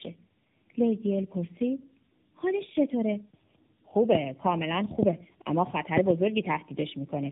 لیدیل پرسید حالش چطوره خوبه کاملا خوبه اما خطر بزرگی تهدیدش میکنه